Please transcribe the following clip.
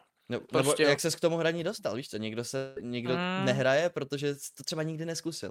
No, prostě, nebo jak ses k tomu hraní dostal, víš co, někdo se, někdo mm. nehraje, protože to třeba nikdy neskusil.